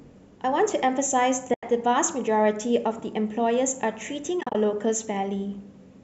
I want to emphasize that the vast majority of the employers are treating our locals fairly